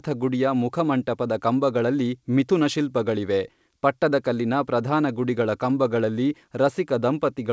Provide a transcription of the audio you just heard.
ಗುಡಿಯ ಮುಖಮಂಟಪದ ಕಂಬಗಳಲ್ಲಿ ಮಿಥುನ ಶಿಲ್ಪಗಳಿವೆ. ಪಟ್ಟದಕಲ್ಲಿನ ಪ್ರಧಾನ ಗುಡಿಗಳ ಕಂಬಗಳಲ್ಲಿ ರಸಿಕ ದಂಪತಿಗಳು